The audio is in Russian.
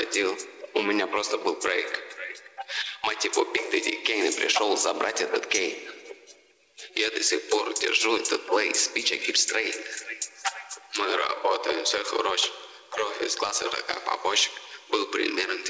уходил, у меня просто был брейк. Мать его, Пиндеди Кейн и пришел забрать этот кейн. Я до сих пор держу этот плей, спича гипстрейт. Мы работаем все хорош. Кровь из глаза как побочек. Был примером